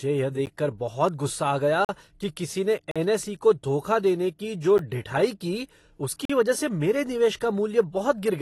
यह देख कर बहुत गुस्सा आ गया कि किसी ने एन.एस.ई. को धोखा देने की जो ढिठाई की उसकी वजह से मेरे निवेश का मूल्य बहुत गिर